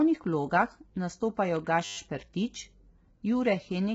glavnih vlogah nastopajo Gašper Tič, Jure